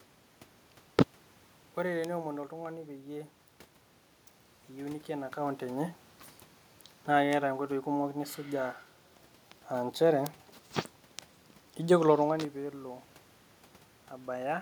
Ore peiye eomonu oltunganni peiye eyou neiken akaont enye, naa keeta nkoitoi kumok nisujaa, um njere ijoki ilo tung'ani peelo abaya